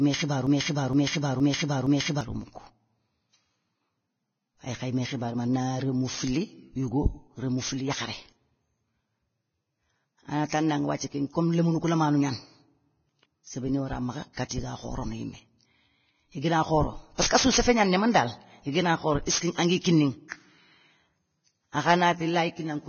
khibarou moukou, ay kha mékhibarma na rémou fili, yougou, rémou fili yakharé, anata ndanŋa wathia kén kom lomounou kou lamanou gnani, sébérini wara makha katiga khorono yimé, igana khoro, passkassou séfé gnani gnamana dal, igana khoro esskeu angui kininŋe, akhanati lay kinanŋe